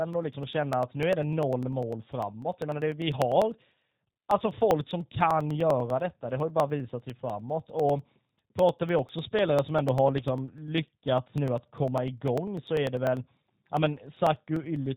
och liksom känna att nu är det noll mål framåt. Jag menar, det, vi har alltså folk som kan göra detta. Det har ju bara visat sig framåt. Och pratar vi också spelare som ändå har liksom lyckats nu att komma igång så är det väl Ja men Saku